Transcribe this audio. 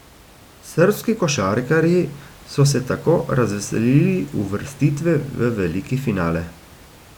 Srbski košarkarji so se tako razveselili uvrstitve v veliki finale.